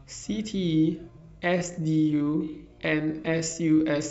C T E S D U and S U S